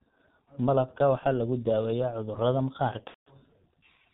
Malabka waxaa lagu daaweeyaa cudurrada maqaarka.